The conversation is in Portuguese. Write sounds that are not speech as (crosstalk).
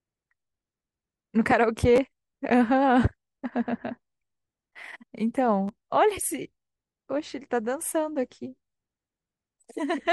No karaokê. Aham. (laughs) Então, olha esse. Oxe, ele tá dançando aqui.